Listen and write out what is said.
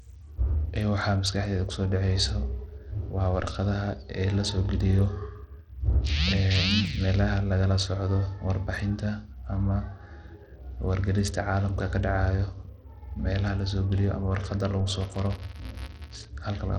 Ee mxa MasQaxdey kuso daceeysoh wa warqatha ee lsobkaliyoh meelaha lagala socdoh waxbarinta inta amah warkalista calamka kadacayo meelaha la so kaliyoh amah lagu so Qooroh.